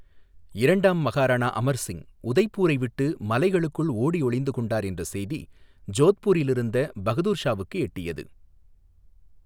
இரண்டாம் மகாராணா அமர் சிங் உதய்பூரை விட்டு மலைகளுக்குள் ஓடியொளிந்து கொண்டார் என்ற செய்தி ஜோத்பூரில் இருந்த பகதூர் ஷாவுக்கு எட்டியது.